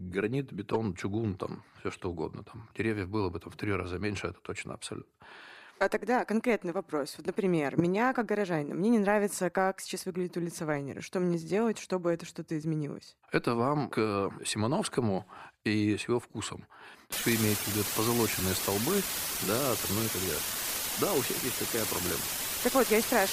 гранит, бетон, чугун, там, все что угодно. Там. Деревьев было бы там в три раза меньше, это точно абсолютно. А тогда конкретный вопрос. Вот, например, меня как горожанина, мне не нравится, как сейчас выглядит улица Вайнера. Что мне сделать, чтобы это что-то изменилось? Это вам к Симоновскому и с его вкусом. То есть вы имеете в виду это позолоченные столбы, да, там, ну и так далее. Да, у всех есть такая проблема. Так вот, я и спрашиваю,